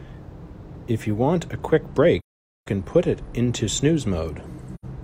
If you want a quick break can put it into snooze mode.